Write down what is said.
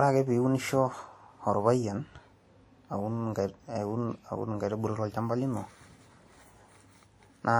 ore ake pee iunisho orpayian, aun aun inkaitubulu tolchampa lino naa